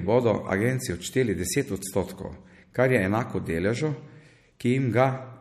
bodo agenciji odšteli deset odstotkov, kar je enako deležu, ki jim ga,